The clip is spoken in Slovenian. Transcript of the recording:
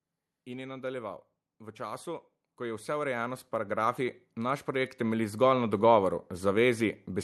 In je nadaljeval: "V času, ko je vse urejeno s paragrafi, naš projekt temelji zgolj na dogovoru, zavezi,